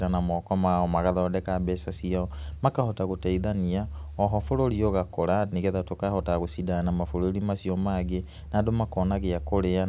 na moko mao, magathondeka mbeca ciao, makahota gũteithania. Oho bũrũri ũgakũra nĩgetha tũkahota gũcindana na mabũrũri macio mangĩ. Na andũ makona gĩa kũrĩa